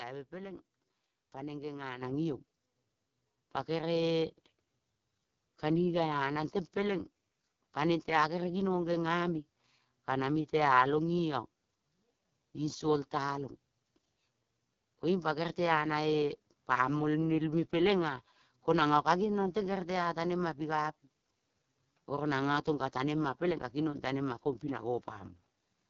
paibe peleng pa neng ngea nang ngiong. Pakeree kaningaea nang teng peleng, paneng, tea ngename kanametea long iongning salt tealong. Koing pakere tea napang monelme pelengea, konongo kangenrong gerel tea tanema pigapi. Oronongo tong ka tanema peleng tonka tanema na kinong ngopang ma.